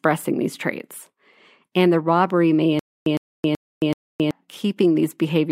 expressing these traits. And the robbery may keeping these behaviors